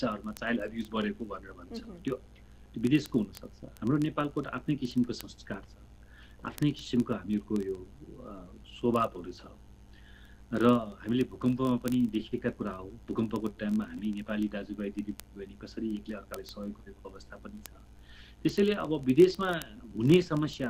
बच्चाहरूमा child abuse बढेको भनेर भन्छ त्यो विदेशको हुनसक्छ हाम्रो नेपालको आफ्नै किसिमको संस्कार छ आफ्नै किसिमको हामीहरूको यो स्वभावहरू छ र हामीले भूकम्पमा पनि देखेका कुरा हो भूकम्पको टाइममा हामी नेपाली दाजुभाइ दिदीबहिनी कसरी एक्लै अर्काले सहयोग गरेको अवस्था पनि छ त्यसैले अब विदेशमा हुने समस्या